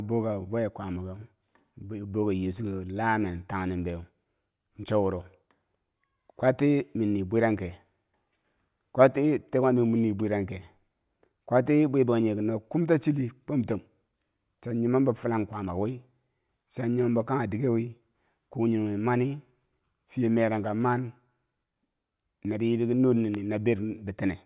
boka bibwe kwaama kew bokah yeechu la mentang numbeu in choworo kwatti minni bwiranke kwatti takwame minni bwiranke, kwatti bwe bangjighe kino komtachijile kwomtom chiin nyimon bo filang kwaama wii chen nyombo kanghe a diker we kwo nyinoghe mani fiye maranka man mabiya nurna bira bitene